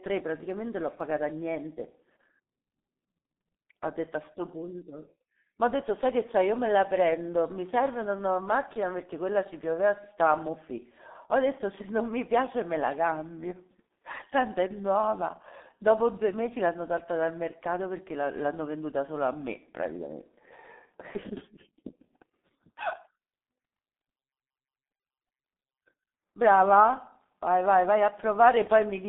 3, praticamente l'ho pagata a niente. Ho detto a sto punto. Ma ho detto, sai che c'è, io me la prendo, mi serve una nuova macchina perché quella ci pioveva, si stava a muffi. Ho detto, se non mi piace me la cambio. Tanto è nuova. Dopo due mesi l'hanno tolta dal mercato perché la- l'hanno venduta solo a me, praticamente. Brava? Vai, vai, vai a provare, e poi mi